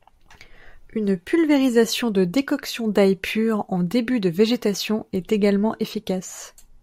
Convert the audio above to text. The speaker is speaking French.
Une pulvérisation de décoction d'ail pure en début de végétation est également efficace.